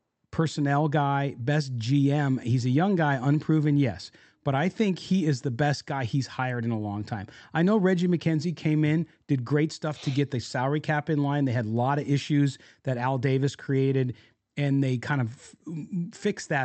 personnel guy, best GM. He's a young guy, unproven, yes, but I think he is the best guy he's hired in a long time. I know Reggie McKenzie came in, did great stuff to get the salary cap in line. They had a lot of issues that Al Davis created, and they kind of f- fixed that